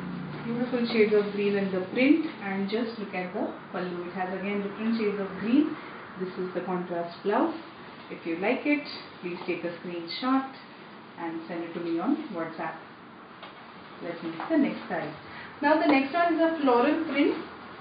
beautiful shades of green in the print and just look at the pallu it has again different shades of green this is the contrast blouse if you like it please take a screenshot and send it to me on whatsapp let's move to the next style now the next one is a floral print